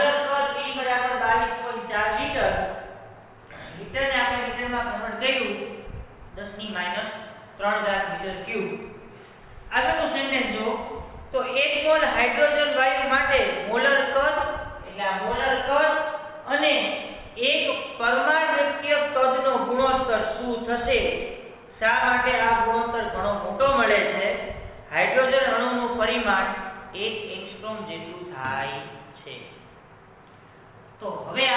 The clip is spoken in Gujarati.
મોલર 10 ની માઈનસ 3 ઘાત મીટર ક્યુબ આગળનું સેન્ટેન્સ જો તો 1 મોલ હાઇડ્રોજન વાયુ માટે મોલર કદ એટલે આ મોલર કદ અને એક પરમાણુકીય કદનો ગુણોત્તર શું થશે શા માટે આ ગુણોત્તર ઘણો મોટો મળે છે હાઇડ્રોજન અણુનું પરિમાણ 1 એંગસ્ટ્રોમ જેટલું થાય છે તો હવે